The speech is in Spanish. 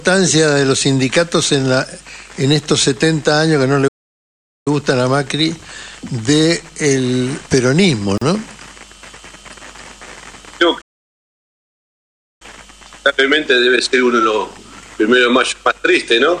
importancia de los sindicatos en, en estos 70 años que no le gustan a Macri del peronismo, no? Yo, debe ser uno de los primeros de mayo más tristes, ¿no?